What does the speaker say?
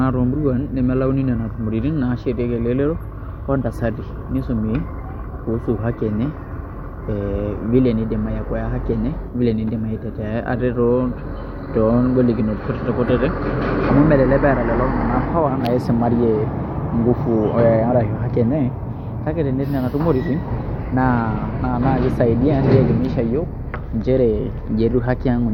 tanakata toomuruan nemelauni nena tumoreitin naashetieki elelero o ntasati nisumi pee etum haki ee vile niidim aitetea ate toongolikinot kutitik kutitik amu melelek eeta lelo tung'anak power naisimarie nguvu arashu haki enye kake tenetii nena tumoreitin naa kisaidia nielemisha iyiook nchere inji etiu haki ang'